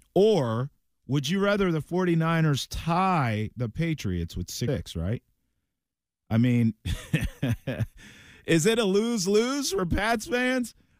Or would you rather the 49ers tie the Patriots with six six, right? I mean, is it a lose lose for Pats fans?